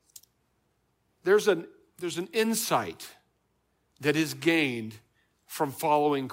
There's an, there's an insight that is gained from following